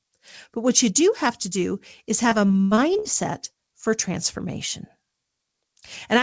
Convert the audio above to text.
But what you do have to do is have a mindset for transformation. And I